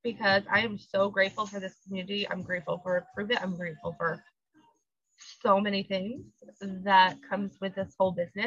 because I am so grateful for this community. I'm grateful for Pruvit. I'm grateful for so many things that comes with this whole business.